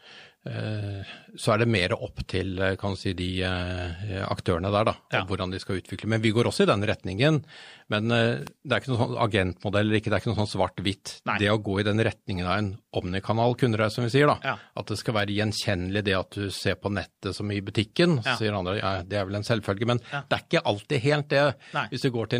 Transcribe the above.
Eh, så er det mer opp til eh, si, de eh, aktørene der, da, ja. hvordan de skal utvikle. Men vi går også i den retningen. Men det er ikke noen sånn agentmodell det er ikke noe sånn svart-hvitt. Det å gå i den retningen av en omnikanal kundereise, som vi sier, da, ja. at det skal være gjenkjennelig det at du ser på nettet som i butikken, så ja. sier andre ja, det er vel en selvfølge. Men det er ikke alltid helt det. Nei. Hvis du går til